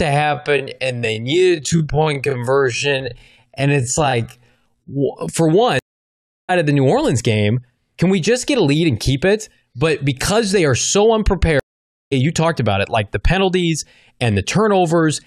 to happen and they need a two point conversion. And it's like for once, of the New Orleans game, can we just get a lead and keep it? But because they are so unprepared, you talked about it, like the penalties and the turnovers